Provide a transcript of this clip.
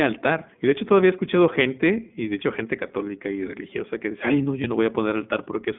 altar. Y de hecho todavía he escuchado gente, y de hecho gente católica y religiosa, que dice, ay no, yo no voy a poner altar porque eso